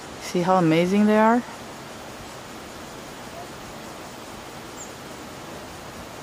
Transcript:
See how amazing they are?